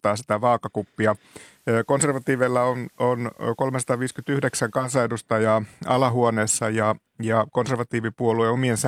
sitä vaakakuppia Konservatiiveilla on, on 359 kansanedustajaa alahuoneessa ja, ja konservatiivipuolue omien